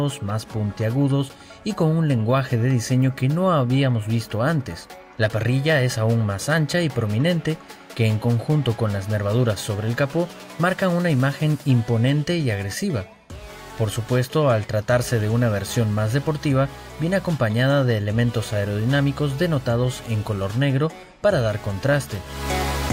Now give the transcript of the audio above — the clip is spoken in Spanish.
más puntiagudos y con un lenguaje de diseño que no habíamos visto antes. La parrilla es aún más ancha y prominente, que en conjunto con las nervaduras sobre el capó marcan una imagen imponente y agresiva. Por supuesto, al tratarse de una versión más deportiva, viene acompañada de elementos aerodinámicos denotados en color negro para dar contraste.